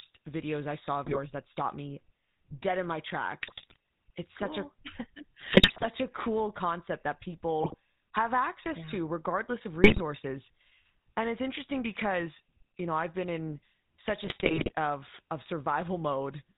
videos I saw of yours that stopped me dead in my tracks. It's cool. such a it's such a cool concept that people have access yeah. to regardless of resources. And it's interesting because, you know, I've been in such a state of of survival mode.